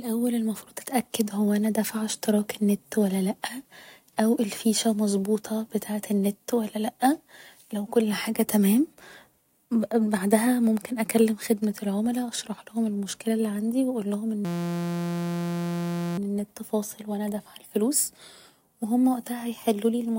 الأول المفروض تتأكد هو أنا دافع اشتراك النت ولا لا او الفيشة مظبوطة بتاعة النت ولا لا لو كل حاجة تمام بعدها ممكن اكلم خدمة العملا اشرحلهم المشكلة اللي عندي و أقولهم ان النت فاصل وانا دافعة الفلوس و هما وقتها هيحلولي